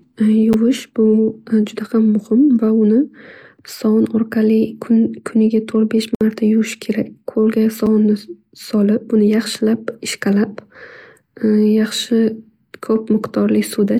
yuvish bu juda ham muhim va uni sovun orqali kuniga to'rt besh marta yuvish kerak. Qo'lga sovunni solib uni yaxshilab ishqalab yaxshi ko'p miqdorli suvda